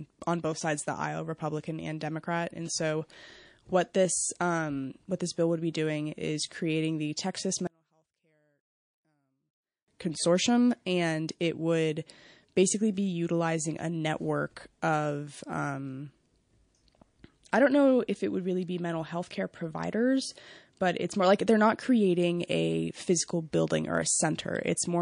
on both sides of the aisle, Republican and Democrat. And so what this um, what this bill would be doing is creating the Texas Mental Health Care um, Consortium, and it would basically be utilizing a network of um, I don't know if it would really be mental health care providers, but it's more like they're not creating a physical building or a center. It's more